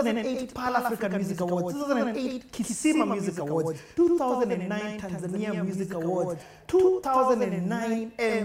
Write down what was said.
2008 Pal African Music Awards, 2008 Kisima Music Awards, 2009 Tanzania Music Awards, 2009